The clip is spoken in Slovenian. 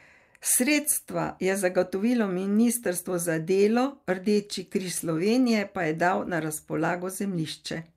Sredstva je zagotovilo ministrstvo za delo, Rdeči križ Slovenije pa je dal na razpolago zemljišče.